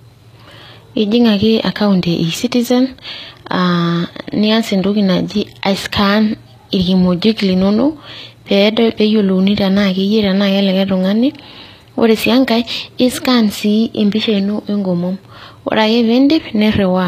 Ijing ake account ee ezitizen aaa nias entoki naji scan irkimojik linonok peeyiolouni tenaa keyie ashuu likae tung'ani ore sii enkae i scan sii empisha ino enkomom ore ake peindip niriwaa.